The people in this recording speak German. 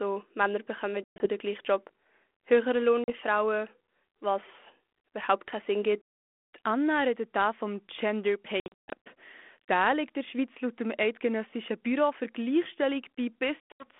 Also Männer bekommen ja für den gleichen Job höheren Lohn Frauen, was überhaupt keinen Sinn gibt, Anna redet da vom Gender Pay Gap. Da liegt der Schweiz laut dem Eidgenössischen Büro für Gleichstellung bei bis zu